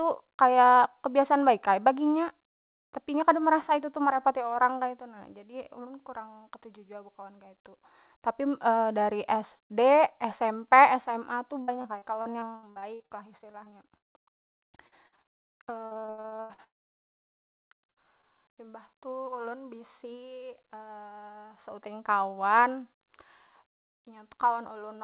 tu kaya kebiasaan baik ai bagi inya, tapi nya kada merasa itu tu merepoti orang kaitu na, jadi ulun kurang ketuju jua bekawan kaitu tapi dari sd, smp, sma tu banyak ai kawan yang baik lah istilahnya. Imbah tu ulun bisi seuting kawan inya tu kawan ulun